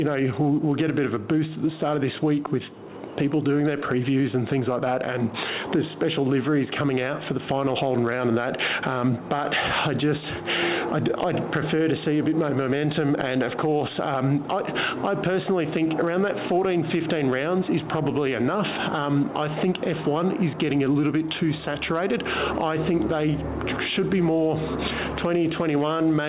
know we'll, we'll get a bit of a boost at the start of this week with people doing their previews and things like that. And the special liveries coming out for the final Holden round and that. Um, but I just, I'd, I'd, prefer to see a bit more momentum. And of course, um, I, I personally think around that 14, 15 rounds is probably enough. Um, I think F1 is getting a little bit too saturated. I think they should be more 20, 21,